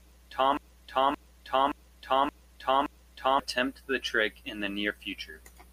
attempt the trick in the near future.